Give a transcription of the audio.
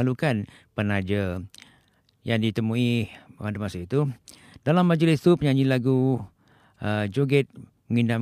mengalu-alukan penaja yang ditemui pada masa itu. Dalam majlis itu, penyanyi lagu uh, Joget Mengindam